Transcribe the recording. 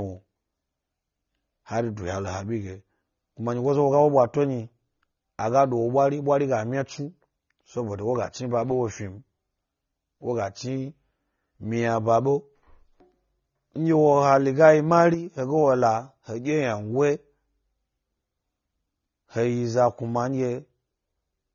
wnu hari duya lo ha bi ge. Kuma nyigo za wo ga wo ɓwato nyi, a ga ɗo wo wo ɓwari ɓwari ga myatsnu sobodo woga chni ba ɓe wo fni m. wo ga chin miyna ba ɓe, nɗye wo hnchi ga yi mari, he ga wo la hedye ynango’a he yi za kuma nɗye